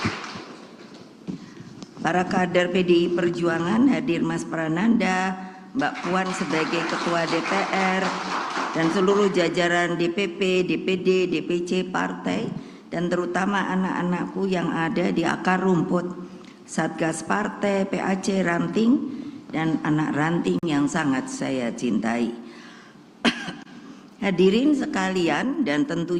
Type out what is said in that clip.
para kader PDI Perjuangan hadir Mas Prananda, Mbak Puan sebagai Ketua DPR, dan seluruh jajaran DPP, DPD, DPC partai, dan terutama anak-anakku yang ada di akar rumput. Satgas Partai, PAC Ranting, dan anak ranting yang sangat saya cintai. Hadirin sekalian dan tentunya